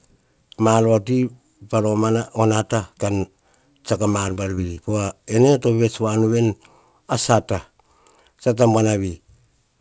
ar vati. Pa romana, o nata kan tsiako a man buar veri. Povene to vets voa nu veni, a sata, a sata buanavi,